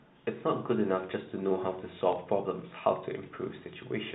it's not good enough just to know how to solve problems how to improves situations